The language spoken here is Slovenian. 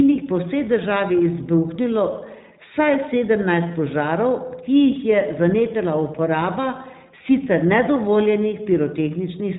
po vsej državi izbruhnilo vsaj sedemnajst požarov, ki jih je zanetila uporaba sicer nedovoljenih pirotehničnih